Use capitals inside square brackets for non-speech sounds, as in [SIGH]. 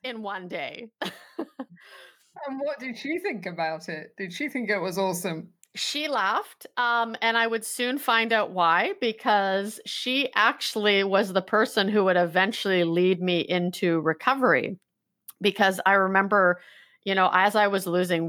in one day. [LAUGHS] and what did she think about it? Did she think it was awesome? She laughed, um, and I would soon find out why because she actually was the person who would eventually lead me into recovery. Because I remember, you know, as I was losing